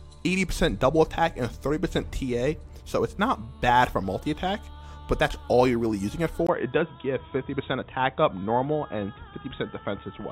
80% double attack and 30% TA, so it's not bad for multi-attack, but that's all you're really using it for. It does give 50% attack up normal and 50% defense as well,